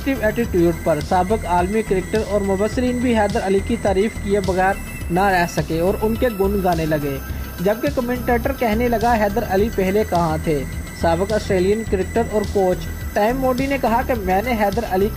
attitude पर सबक आलमी क्रिकेटर और मुबसरीन भी हैदर अली की तारीफ किए बगैर ना रह सके और उनके गुण गाने लगे जबकि कमेंटेटर कहने लगा हैदर अली पहले कहाँ थे सबक ऑस्ट्रेलियन क्रिकेटर और कोच टाइम मोडी ने कहा कि मैंने हैदर अली